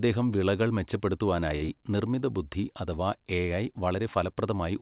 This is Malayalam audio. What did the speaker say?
അദ്ദേഹം വിളകൾ മെച്ചപ്പെടുത്തുവാനായി നിർമ്മിതബുദ്ധി അഥവാ എ ഐ വളരെ ഫലപ്രദമായി